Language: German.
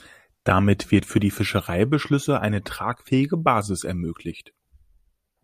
Damit wird für die Fischereibeschlüsse eine tragfähige Basis ermöglicht.